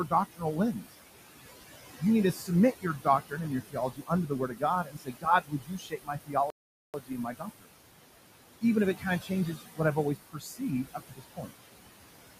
doctrinal lens. You need to submit your doctrine and your theology under the word of God and say, God, would you shape my theology and my doctrine? Even if it kind of changes what I've always perceived up to this point.